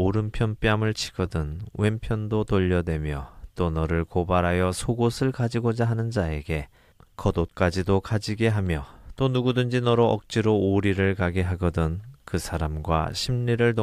오른편 뺨을 치거든 왼편도 돌려대며 또 너를 고발하여 속옷을 가지고자 하는 자에게 겉옷까지도 가지게 하며 또 누구든지 너로 억지로 오리를 가게 하거든 그 사람과 심리를